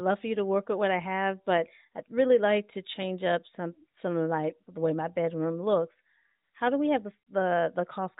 love for you to work with what I have, but I'd really like to change up some some of my the way my bedroom looks. How do we have the the, the cost